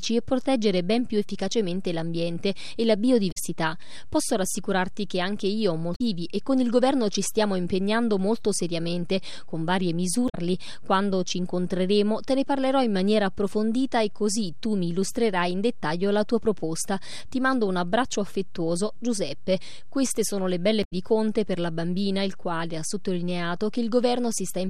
e proteggere ben più efficacemente l'ambiente e la biodiversità. Posso rassicurarti che anche io ho molto obiettivi e con il governo ci stiamo impegnando molto seriamente con varie misure realizzarli. Quando ci incontreremo te ne parlerò in maniera approfondita e così tu mi illustrerai in dettaglio la tua proposta. Ti mando un abbraccio affettuoso, Giuseppe. Queste sono le belle di Conte per la bambina, il quale ha sottolineato che il governo si sta